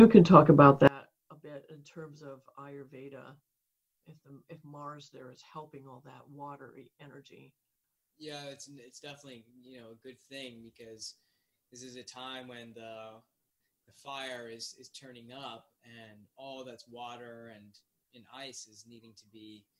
can talk about that a bit in terms of Ayurveda if the if Mars there is helping all that watery energy. Yeah, it's it's definitely you know a good thing because this is a time when the the fire is is turning up and all that's water and in ice is needing to be